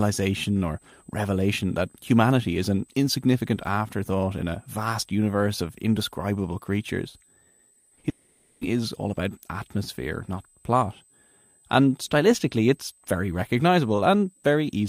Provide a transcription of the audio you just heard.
realization or revelation that humanity is an insignificant afterthought in a vast universe of indescribable creatures. His is all about atmosphere, not plot. And stylistically, it's very recognizable and very